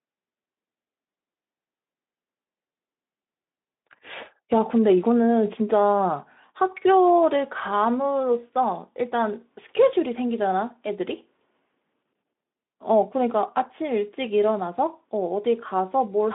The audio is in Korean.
야, 근데 이거는 진짜 학교를 감으로써 일단 스케줄이 생기잖아, 애들이? 어, 그러니까 아침 일찍 일어나서, 어, 어디 가서 뭘